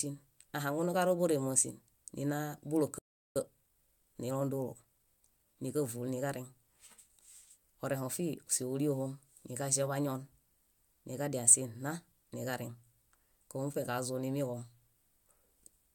Ahaŋunuġaro bóremaŝin, ninaa búloka nilõ dóolo, níġavu niġareŋ. Orẽho fíhi síoliohom: niġaĵebañon, niġadia sinna niġareŋ. Kóo muṗeġazuniġom.